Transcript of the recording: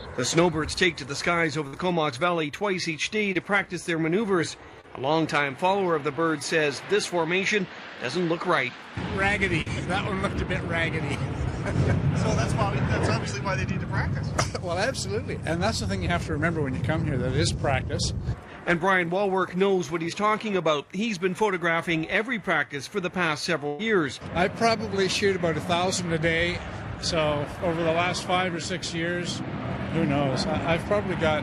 The snowbirds take to the skies over the Comox Valley twice each day to practice their maneuvers. A longtime follower of the bird says this formation doesn't look right. Raggedy. That one looked a bit raggedy. so that's why that's obviously why they need to practice. well, absolutely. And that's the thing you have to remember when you come here that it is practice. And Brian Walwork knows what he's talking about. He's been photographing every practice for the past several years. I probably shoot about a thousand a day. So over the last five or six years, who knows? I've probably